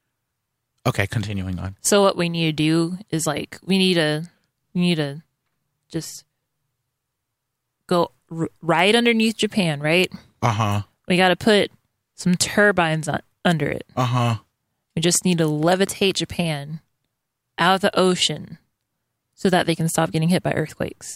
Okay, continuing on. So what we need to do is like we need to we need to just go r- right underneath Japan, right? Uh huh. We got to put some turbines on, under it. Uh huh. We just need to levitate Japan out of the ocean so that they can stop getting hit by earthquakes